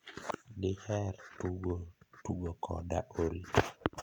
diher tugo tugo Koda olly